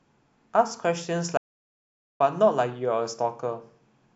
ask questions like but not like you're a stalker